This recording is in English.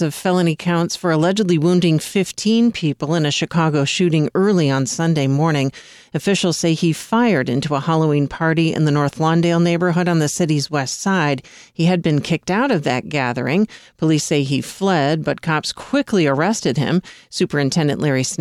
of felony counts for allegedly wounding 15 people in a Chicago shooting early on Sunday morning. Officials say he fired into a Halloween party in the North Lawndale neighborhood on the city's west side. He had been kicked out of that gathering. Police say he fled, but cops quickly arrested him. Superintendent Larry